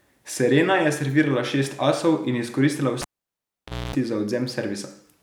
Serena je servirala šest asov in izkoristila za odvzem servisa.